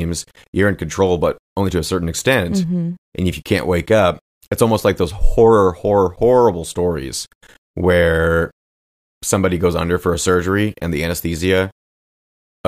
you're in control, but only to a certain extent. Mm-hmm. And if you can't wake up, it's almost like those horror, horror, horrible stories where somebody goes under for a surgery and the anesthesia